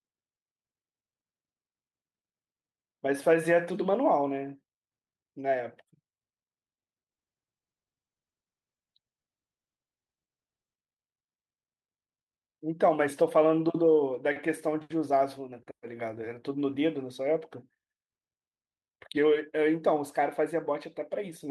mas fazia tudo manual, né? Na época. Então, mas tô falando do, da questão de usar as runas, tá ligado? Era tudo no dedo na sua época. Porque eu, eu- então, os caras faziam bot até pra isso,